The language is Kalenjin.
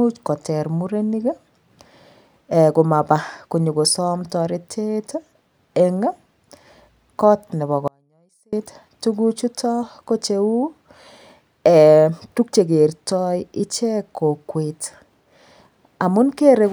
koter murenik komapa konyokosom toretet eng kot nepo tukuchuto ko cheu tukchekertoi ichek kokwet amun kerei